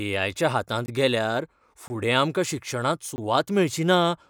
ए. I. च्या हातांत गेल्यार फुडें आमकां शिक्षणांत सुवात मेळची ना